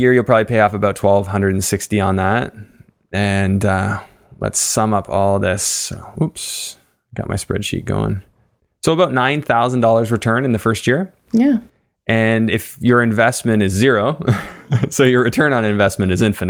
year, you'll probably pay off about twelve hundred and sixty on that, and uh, let's sum up all this. Oops, got my spreadsheet going. So about nine thousand dollars return in the first year. Yeah. And if your investment is zero, so your return on investment is infinite